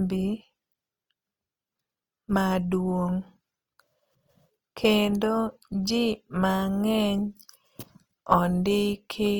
maduong'. Kendo ji mang'eny ondiki